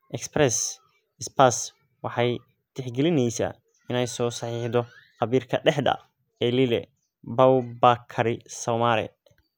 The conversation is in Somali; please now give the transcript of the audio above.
(Express) Spurs waxay tixgelinaysaa inay soo saxiixato khabiirka dhexda ee Lille, Boubakary Soumare.